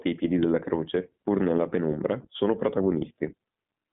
ai piedi della croce, pur nella penombra, sono protagonisti.